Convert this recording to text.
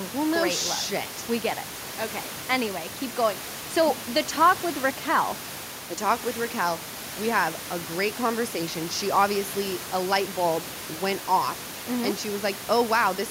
well, no great look. Shit. We get it. Okay. Anyway, keep going. So the talk with Raquel. The talk with Raquel. We have a great conversation. She obviously a light bulb went off mm-hmm. and she was like, "Oh wow, this